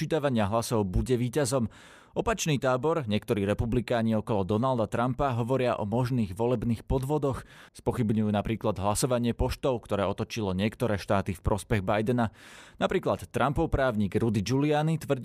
spočítavania hlasov bude víťazom. Opačný tábor, niektorí republikáni okolo Donalda Trumpa hovoria o možných volebných podvodoch, spochybňujú napríklad hlasovanie poštov, ktoré otočilo niektoré štáty v prospech Bidena. Napríklad Trumpov právnik Rudy Giuliani tvrdí,